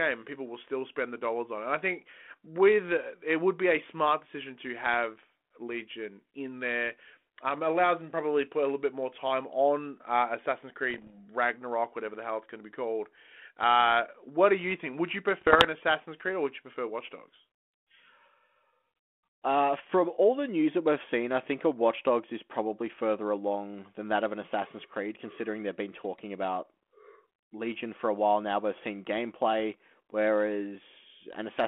game. People will still spend the dollars on it. And I think with it would be a smart decision to have Legion in there um, allows them probably put a little bit more time on uh, Assassin's Creed Ragnarok, whatever the hell it's going to be called. Uh, what do you think? Would you prefer an Assassin's Creed or would you prefer Watch Dogs? Uh, from all the news that we've seen, I think a Watch Dogs is probably further along than that of an Assassin's Creed, considering they've been talking about Legion for a while now. We've seen gameplay, whereas an Assassin's